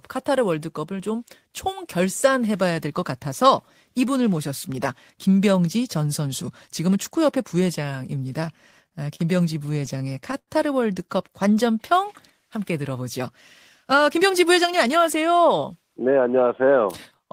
카타르 월드컵을 좀 총결산해봐야 될 것 같아서 이분을 모셨습니다. 김병지 전 선수. 지금은 축구협회 부회장입니다. 아, 김병지 부회장의 카타르 월드컵 관전평 함께 들어보죠. 아, 김병지 부회장님 안녕하세요. 네, 안녕하세요. 아,